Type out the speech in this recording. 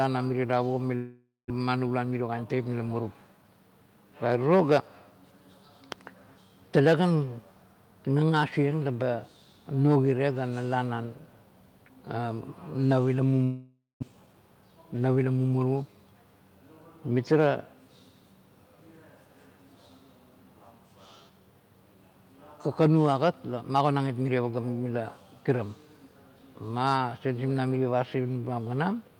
na mirie kain tavugup mila be manauluan mirio kain teip mila murum. Gare tiro ga talekan ngasngas ieng laba no kire ga nala a nap ila mumuri, nap ila mumuru mitara kakanu agat, magonang it mirie pagap la kiram, ma senisim nang mirie pasinip nuam ganam